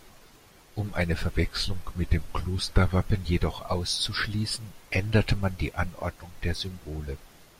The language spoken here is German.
Um eine Verwechslung mit dem Klosterwappen jedoch auszuschließen, änderte man die Anordnung der Symbole.